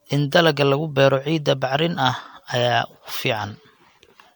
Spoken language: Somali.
In dalagga lagu beero ciidda bacrin ah ayaa ugu fiican.